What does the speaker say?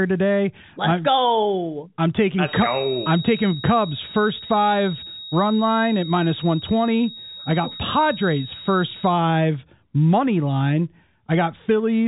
today. Let's I'm, go. I'm taking Let's cu- go. I'm taking Cubs first five run line at minus 120. I got Padres first five money line. I got Phillies